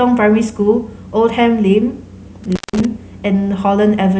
Tong Primary School Oldham Lane and Holland